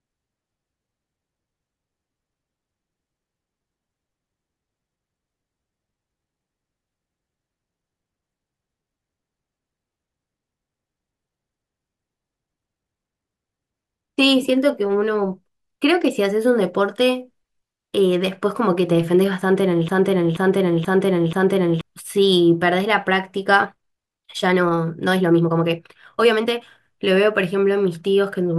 Sí, siento que uno, creo que si haces un deporte, eh, después como que te defendés bastante en el si perdés la práctica ya no, no es lo mismo, como que obviamente lo veo, por ejemplo, en mis tíos que en su